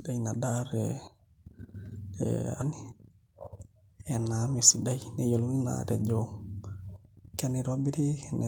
ina daa te enaa mee sidai neyiolouni naa aatejo kenaitobiri enaa